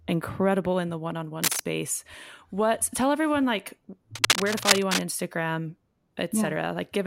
incredible in the one-on-one space. What tell everyone like where to follow you on Instagram, etc. Yeah. Like give